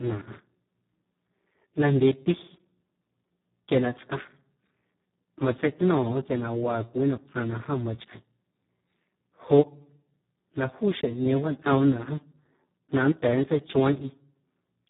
ꞌnaaⁿꞌaⁿ najndyeeti quia na tsꞌaⁿ matseiꞌno̱o̱ⁿꞌo̱ⁿ quia na waa cwii nnom ꞌnaⁿ na jom machꞌeeⁿ joꞌ na juu xjeⁿꞌñeeⁿ wjaañꞌoomnaꞌ na jom na nnda̱a̱ nntseichueeⁿꞌeⁿ